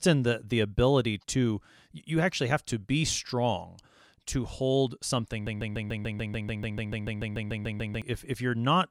in the, the ability to, you actually have to be strong to hold something If, if you're not